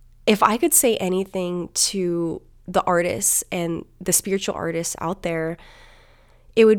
if I could say anything to the artists and the spiritual artists out there, it would